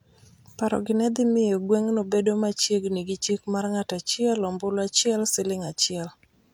Paro gi nedhi miyo gweng'no bedo machiegni gi chik mar ng'ato achiel, ombulu achiel, siling achiel